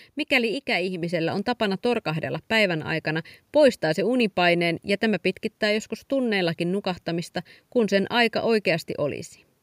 Mikäli ikäihmisellä on tapana torkahdella päivän aikana, poistaa se unipaineen ja tämä pitkittää joskus tunneillakin nukahtamista, kun sen aika oikeasti olisi.